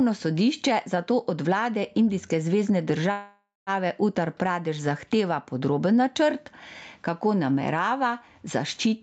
sodišče zato od vlade indijske zvezne države Utar Pradeš zahteva podroben načrt, kako namerava zaščiti